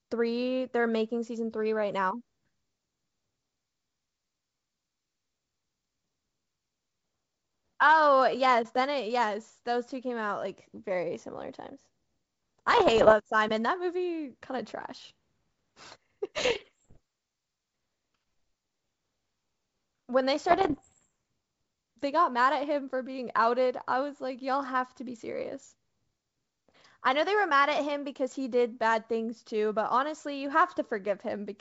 three. They're making season three right now. Oh, yes. Then it, yes. Those two came out like very similar times. I hate Love, Simon. That movie kind of trash. When they started, they got mad at him for being outed. I was like, y'all have to be serious. I know they were mad at him because he did bad things too, but honestly, you have to forgive him